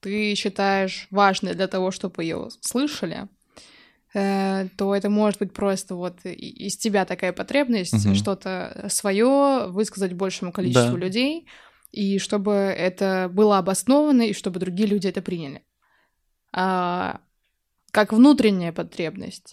ты считаешь важной для того, чтобы ее слышали, э, то это может быть просто вот из тебя такая потребность угу. что-то свое высказать большему количеству да. людей, и чтобы это было обосновано, и чтобы другие люди это приняли. А, как внутренняя потребность.